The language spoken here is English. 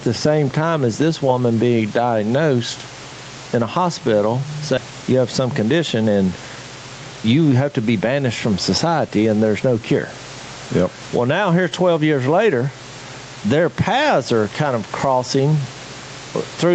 the same time as this woman being diagnosed in a hospital saying you have some condition and you have to be banished from society and there's no cure yep well now here 12 years later their paths are kind of crossing through